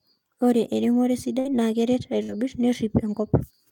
ore eremore sidai na keret aitobir nerip enkop